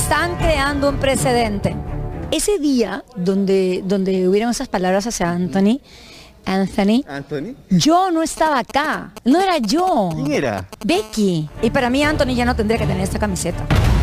están creando un precedente. Ese día donde, donde hubieron esas palabras hacia Anthony, Anthony. Anthony. Yo no estaba acá. No era yo. ¿Quién era? Becky. Y para mí Anthony ya no tendría que tener esta camiseta.